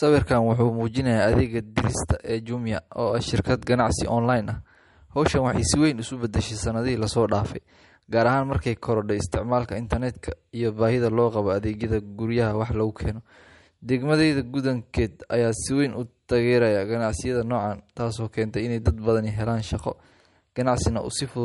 Sawirkan waxa uu muujinayaa adeegga dirista ee Jumia oo ah shirkad ganacsi online ah. Hawshan waxay si weyn isu beddeshay sannadihii la soo dhaafay, gaar ahaan markay korodhay isticmaalka internetka iyo baahida loo qabo adeegyada guryaha wax lagu keeno. Degmadayada guddoonkeeda ayaa si weyn u taageeray ganacsiyada noocan ah, taasoo keentay in dad badani helaan shaqo, ganacsina uu si fudud